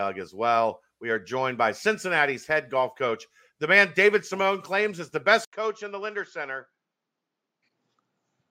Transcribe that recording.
Doug, as well. We are joined by Cincinnati's head golf coach, the man David Simone claims is the best coach in the Linder Center